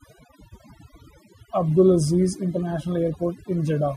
Abdulaziz International Airport in Jeddah.